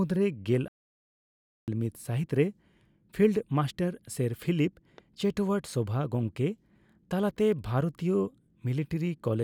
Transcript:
ᱢᱩᱫᱨᱮ ᱜᱮᱞᱟᱨᱮᱥᱟᱭ ᱢᱤᱛ ᱥᱟᱦᱤᱛ ᱨᱮ field marshal sir Philip Chetwode ᱥᱚᱵᱷᱟ ᱜᱚᱢᱠᱮ ᱛᱟᱞᱟᱛᱮ ᱵᱷᱟᱨᱤᱛᱤᱭᱟᱹ ᱢᱤᱞᱤᱴᱟᱨᱤ ᱠᱚᱞᱮᱡᱽ